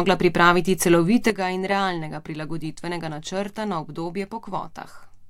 pripraviti celovitega in realnega prilagoditvenega načrta na obdobje po kvotah.